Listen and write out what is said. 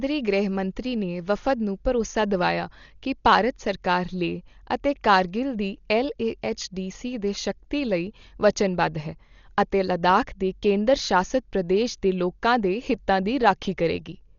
ਗ੍ਰਹਿ ਮੰਤਰੀ ਨੇ ਵਫ਼ਦ ਨੂੰ ਭਰੋਸਾ ਦਿਵਾਇਆ ਕੀ ਭਾਰਤ ਸਰਕਾਰ ਲੇਹ ਅਤੇ ਕਾਰਗਿਲ ਦੀ LAHDC ਦੇ ਸ਼ਕਤੀ ਲਈ ਵਚਨਬੱਧ ਹੈ ਅਤੇ ਲੱਦਾਖ ਦੇ ਕੇਂਦਰ ਸ਼ਾਸਤ ਪ੍ਰਦੇਸ਼ ਦੇ ਲੋਕਾਂ ਦੇ ਹਿੱਤਾਂ ਦੀ ਰਾਖੀ ਕਰੇਗੀ।